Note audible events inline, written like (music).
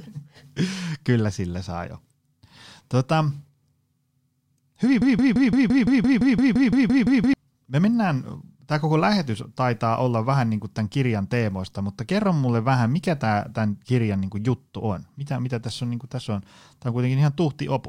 (laughs) Kyllä sillä saa jo. Tota, hyvinvointia me mennään, tämä koko lähetys taitaa olla vähän niin kuin tämän kirjan teemoista, mutta kerro mulle vähän, mikä tämä, tämän kirjan niin kuin juttu on. Mitä, mitä tässä on, niin kuin tässä on? Tämä on kuitenkin ihan tuhti opus,